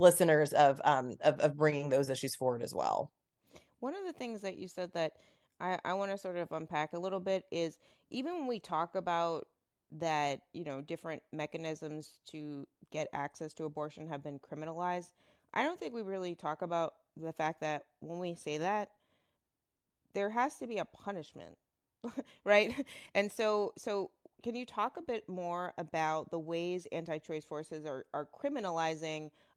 listeners of um, of, of bringing those issues forward as well. One of the things that you said that I, I want to sort of unpack a little bit is even when we talk about that, you know, different mechanisms to get access to abortion have been criminalized, I don't think we really talk about the fact that when we say that, there has to be a punishment, right? And so, so can you talk a bit more about the ways anti-choice forces are, are criminalizing